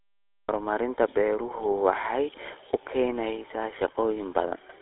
Horumarinta beeruhu waxay keenaysaa shaqooyin badan.